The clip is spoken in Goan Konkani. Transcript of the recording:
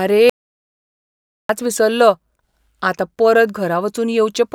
आरे, घरांच विसरलों. आतां परत घरा वचून येवचें